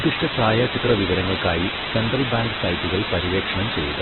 നിർദ്ദിഷ്ട ഛായാചിത്ര വിവരങ്ങൾക്കായി സെൻട്രൽ ബാങ്ക് സൈറ്റുകൾ പര്യവേക്ഷണം ചെയ്യുക.